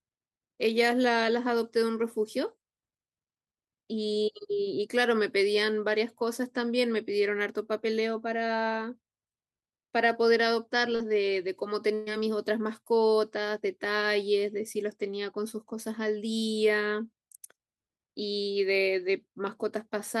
ellas la- las adopté de un refugio y, y, y claro, me pedían varias cosas también, me pidieron harto papeleo para, para poder adoptarlas, de, de cómo tenía mis otras mascotas, detalles, de si los tenía con sus cosas al día. y de, de mascotas pasadas